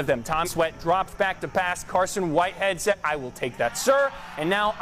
of them. Tommy Sweat drops back to pass. Carson Whitehead says, I will take that, sir. And now